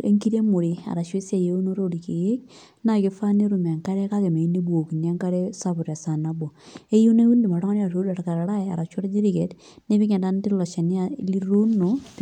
enkiremore arashu esiai eunoto orkeek naa kifaa netum enkare kake meyieu nebukokini enkare sapuk tesaa nabo neeku keyieu niud oltung'ani orkarari arashu orkiriket nipik entanata iloshani lituuno pee